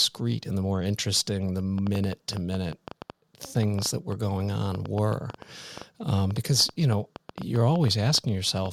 discreet and the more interesting the minute to minute things that were going on were. Um, because, you know, you're always asking yourself,